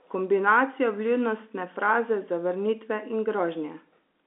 Kombinacijo vljudnostne fraze, zavrnitve in grožnje.